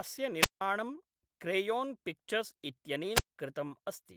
अस्य निर्माणं Crayon Pictures इत्यनेन कृतम् अस्ति।